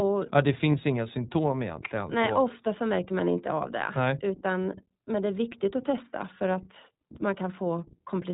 ja, det finns inga symptom egentligen. Nej, så. ofta så märker man inte av det. Nej. Utan, men det är viktigt att testa för att man kan få